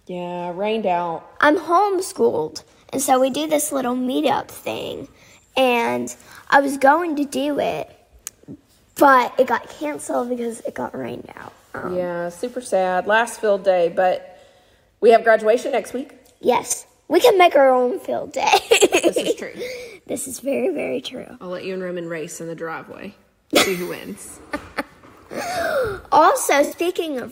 Yeah, rained out. I'm homeschooled. And so we do this little meetup thing. And I was going to do it, but it got canceled because it got rained out. Um, yeah, super sad. Last field day, but we have graduation next week. Yes. We can make our own field day. this is true. This is very, very true. I'll let you and Roman race in the driveway. See who wins. also, speaking of